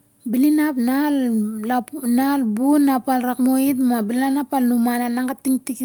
Bel inap na al lapun, na al bun, ap al rak moh it ma bel inap al numan, al an kating ti